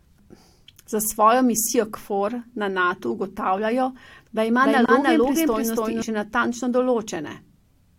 Za svojo misijo Kfor na Natu ugotavljajo, da ima naloge in pristojnosti že natančno določene.